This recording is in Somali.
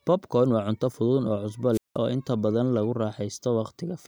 Popcorn waa cunto fudud oo cusbo oo inta badan lagu raaxaysto wakhtiga